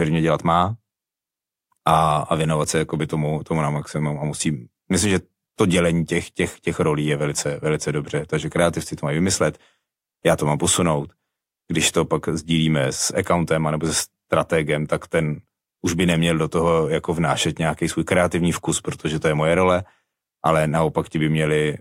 firmě dělat má a, a věnovat se jakoby tomu, tomu na maximum. A musím, myslím, že to dělení těch, těch, těch rolí je velice, velice dobře. Takže kreativci to mají vymyslet, já to mám posunout, když to pak sdílíme s accountem nebo se strategem, tak ten už by neměl do toho jako vnášet nějaký svůj kreativní vkus, protože to je moje role, ale naopak ti by měli